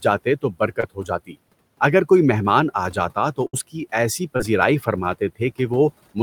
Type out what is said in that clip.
جاتے تو برکت ہو جاتی، اگر کوئی مہمان آ جاتا تو اس کی ایسی پزیرائی فرماتے تھے کہ وہ